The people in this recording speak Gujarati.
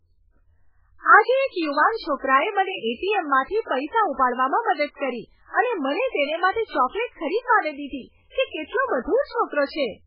આજે એક યુવાન છોકરાએ મને એટીએમમાંથી પૈસા ઉપાડવામાં મદદ કરી અને મને તેને માટે ચોકલેટ ખરીદવા ન દીધી. તે કેટલો મધુર છોકરો છે.